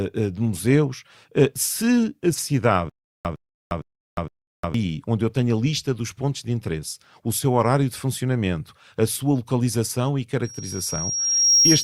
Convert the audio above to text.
eh, de museus. Eh, se a cidade API onde eu tenho a lista dos pontos de interesse, o seu horário de funcionamento, a sua localização e caracterização, estes